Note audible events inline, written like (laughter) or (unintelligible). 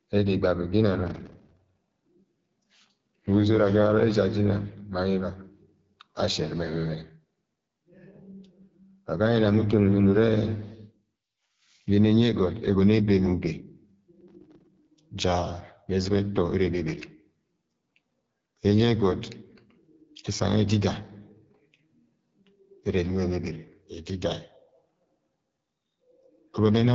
ẹda igbavɨt ga inang anang ma uzod agagara ẹjat jẹ inang ma inang (unintelligible) wa gange inam uton unyi ni ure-e- yẹnẹ ẹnyi ẹgọt ẹgọnọ ebe ma ube ja ga ẹzɨpa ẹtọ ere ebebere ẹnyi ẹgọt ẹsang yẹ edida ẹrẹ ẹbọni ebebere ọvẹn bẹ ẹna